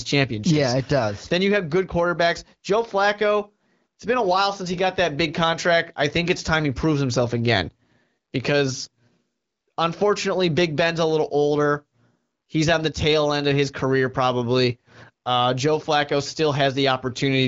championships. Yeah, it does. Then you have good quarterbacks. Joe Flacco, it's been a while since he got that big contract. I think it's time he proves himself again because unfortunately, Big Ben's a little older. He's on the tail end of his career, probably. Uh, Joe Flacco still has the opportunity